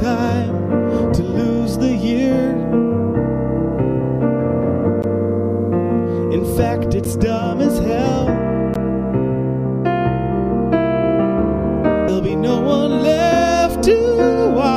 time to lose the year. In fact, it's dumb as hell. There'll be no one left to